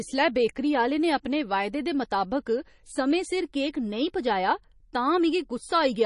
जिसलै बेकरी आह्‌ले ने अपने वायदे दे मताबक समें सिर केक नेईं पजाया तां मिगी गुस्सा आई